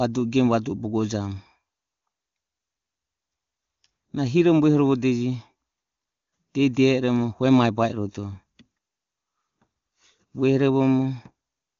vadu e nahi ovoroho bogojiamu na hiromo vuehorovodeje diehi diehi oromo hue mae ba i rodoho vuehorovoromo